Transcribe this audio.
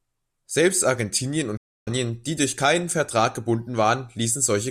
Selbst Argentinien und Spanien, die durch keinen Vertrag gebunden waren, ließen solche